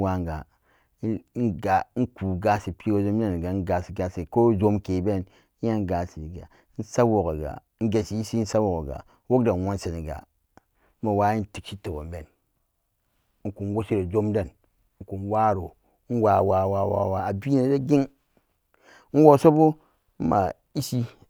wa'anga nga nku-gashi pigo- jom denniga ngashi-gashi ko jomke ben ye ngashiriga nsak wokgiga ngesi-isi nsak wokgiga nsak wokgiga ngesi-isi nsak wokgiga wok-den wonseniga mawayin tiksi teban-ben nkun woshiro-jom den nkun aro nwa wa-wa-wa-wa nwoso bo ma-isi